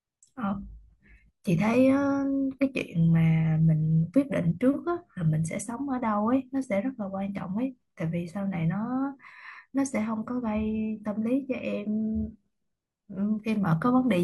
Ờ. Chị thấy ờ, cái chuyện mà mình quyết định trước á, là mình sẽ sống ở đâu ấy nó sẽ rất là quan trọng ấy tại vì sau này nó nó sẽ không có gây tâm lý cho em ừ, khi mà có vấn đề